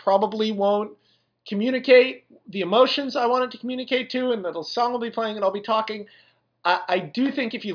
probably won't communicate the emotions I wanted to communicate to and the song will be playing and I'll be talking, I, I do think if you